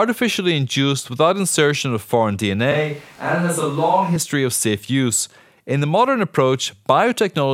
artificially induced without insertion of foreign DNA and has a long history of safe use. In the modern approach, biotechnology